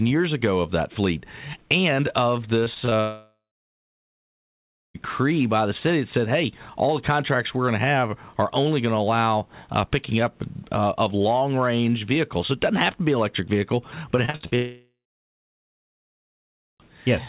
and years ago of that fleet, and of this uh, decree by the city that said, hey, all the contracts we're going to have are only going to allow uh, picking up uh, of long range vehicles. So it doesn't have to be an electric vehicle, but it has to be Yes.